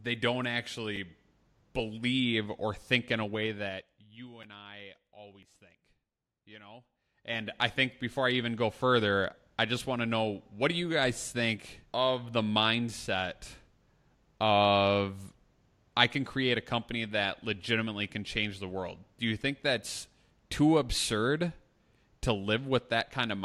they don't actually believe or think in a way that you and I always think you know? And I think before I even go further, I just want to know what do you guys think of the mindset of I can create a company that legitimately can change the world? Do you think that's too absurd to live with that kind of